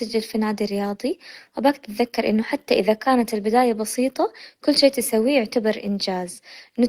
تسجل في نادي رياضي، وابغاك تتذكر انه حتى اذا كانت البداية بسيطة، كل شي تسويه يعتبر انجازن